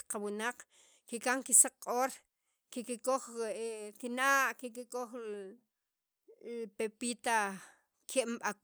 qawunaq kigan kisaq q'or kikoj kinaq', kikoj li li pepita ke'm b'ak'um